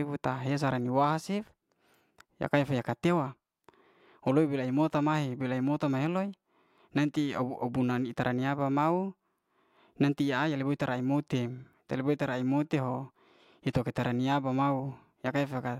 cifu tara hesa rani wasif ya'ka ya fa ka'tewa, holoi boe'to mae boloi mota mahe loi nanti abu- bu ni itaraniafa mau nanti ye'ai lei tre bote rai mote. tre bote rai mote ho ito katara niaba mau ya kaya feka